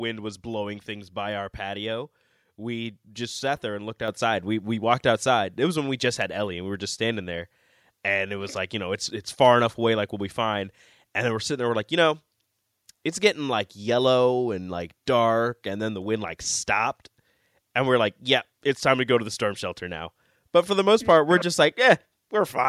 wind was blowing things by our patio, we just sat there and looked outside. We we walked outside. It was when we just had Ellie and we were just standing there, and it was like you know it's it's far enough away like we'll be fine. And then we're sitting there, we're like you know, it's getting like yellow and like dark, and then the wind like stopped, and we're like yeah, it's time to go to the storm shelter now. But for the most part, we're just like, yeah, we're fine.